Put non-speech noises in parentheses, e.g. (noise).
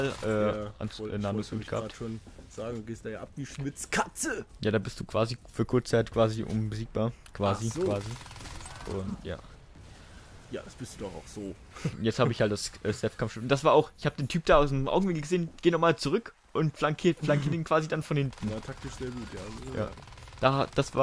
äh, ja, an äh, Nanosuit gehabt. schon sagen, du gehst da ja ab wie Schmitzkatze. Ja, da bist du quasi für kurze Zeit quasi unbesiegbar. Quasi, so. quasi. Und ja. Ja, das bist du doch auch so. (laughs) Jetzt habe ich halt das äh, Self-Kampfschiff. Das war auch, ich habe den Typ da aus dem Augenwinkel gesehen, geh nochmal zurück und flankiert, flankiert ihn quasi dann von hinten. Ja, taktisch sehr gut, ja. ja. Da, das